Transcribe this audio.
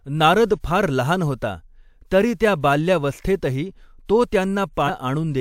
नारद फार लहान होता, तरी त्या बाल्यावस्थेतही तो त्यांना पाणी आणून